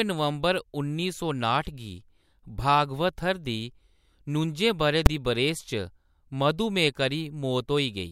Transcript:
नवंबर उन्नी सौ नाह्ट गी भागवथर दी नुजें बʼरे दी बरेस च मधुमेह्‌‌ करी मौत होई गेई।